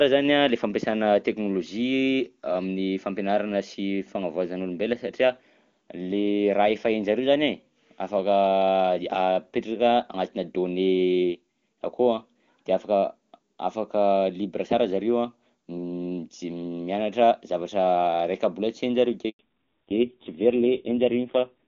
zany a le fampisana teknôlôjia amin'ny fampianarana sy fanavaozan'ny olombelona satria le raha efa hain-jareo zany e afaka i- apetraka agnatinà donnée akao de afaka afaka libra sara zareo mij- mianatra zavatra araika mbola hain-jareo kaiky de tsy very le hain-jareo iny fa